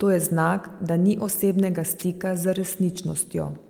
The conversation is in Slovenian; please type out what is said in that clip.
To je znak, da ni osebnega stika z resničnostjo.